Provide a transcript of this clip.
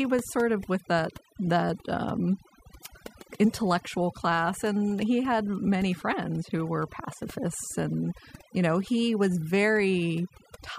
was sort of with that, that um, intellectual class and he had many friends who were pacifists. And, you know, he was very